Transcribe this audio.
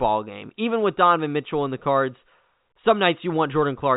ball game. Even with Donovan Mitchell in the cards, some nights you want Jordan Clarkson